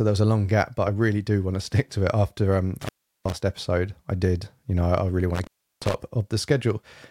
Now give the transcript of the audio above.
there was a long gap, but I really do want to stick to it after um, last episode I did. You know, I, I really want top of the schedule